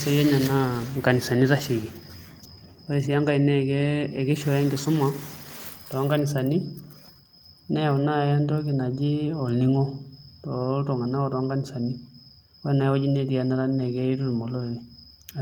esiai enye naa nkanisani itasheiki ore sii enkae naa kishooyo enkisuma toonkanisani neyau naai entoki naji olning'o toltung'anak o toonkanisani ore naai ewueji netii enara naa kitutum olorere ashu